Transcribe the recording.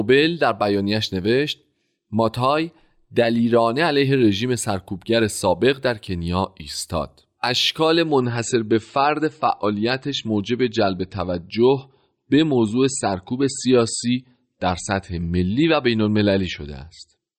نوبل در بیانیش نوشت ماتای دلیرانه علیه رژیم سرکوبگر سابق در کنیا ایستاد اشکال منحصر به فرد فعالیتش موجب جلب توجه به موضوع سرکوب سیاسی در سطح ملی و بین المللی شده است